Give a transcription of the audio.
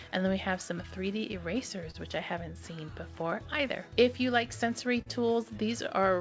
And then we have some 3D erasers, which I haven't seen before either. If you like sensory tools, these are